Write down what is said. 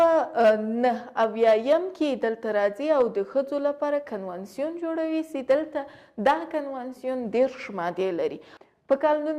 سوه نه اویایم کې دلته راځي او د ښځو لپاره کنوانسیون جوړوي چې دلته دا کنوانسیون دېرش مادې لري په کال